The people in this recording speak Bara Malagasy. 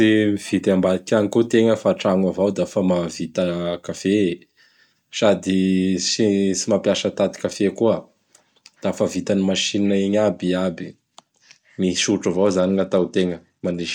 mividy ambadiky añy koa tegna fa an-tragno avao da fa mahavita café. Sady ts tsy mampiasa taty café koa; da fa vitan'ny machine igny aby i aby. Misotro avao izany gny ataotegna. Manisy